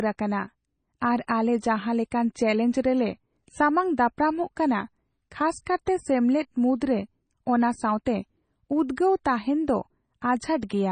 ᱟᱠᱟᱱᱟ ᱟᱨ ᱟᱞᱮ ᱡᱟᱦᱟᱸ ᱞᱮᱠᱟᱱ ᱪᱮᱞᱮᱧᱡᱽ ᱨᱮᱞᱮ ᱥᱟᱢᱟᱝᱼᱫᱟᱯᱨᱟᱢᱚᱜ ᱠᱟᱱᱟ, ᱠᱷᱟᱥᱠᱟᱨᱛᱮ ᱥᱮᱢᱞᱮᱫ ᱢᱩᱫᱽᱨᱮ, ᱚᱱᱟ ᱥᱟᱶᱛᱮ ᱩᱫᱜᱟᱹᱣ ᱛᱟᱦᱮᱱ ᱫᱚ ᱟᱡᱷᱟᱴ ᱜᱮᱭᱟ